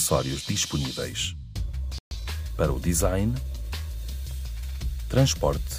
acessórios disponíveis para o design, transporte,